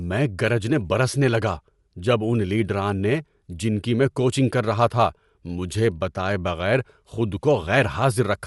میں گرجنے برسنے لگا جب اُن لیڈران نے، جن کی میں کوچنگ کر رہا تھا، مجھے بتائے بغیر خود کو غیر حاضر رکھا۔